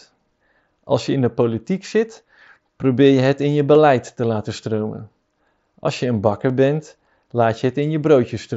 Als je in de politiek zit, probeer je het in je beleid te laten stromen. Als je een bakker bent, laat je het in je broodje